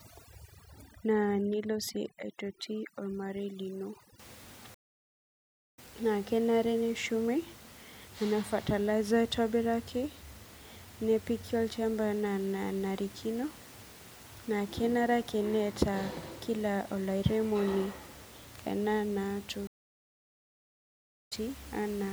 iropiyiani nilo sii aitoki ormarei lino naa kenare neshumi ena fertilizer aitubiraki nepiki olchamba enaa enanarikino nepiki olchamba ena toki enaa